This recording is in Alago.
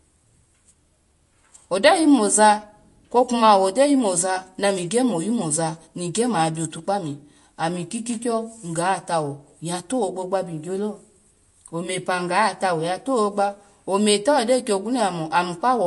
do yu moza kwo kuma awu gyo yumoza nami gya mo yabiotu kpami ami kukikyo nyya ga tawu ya togbogba biw gyalo ni, ome pe ny gatawo yata gbogbo ome ta ogyo kyogu lo ny doka ami kawo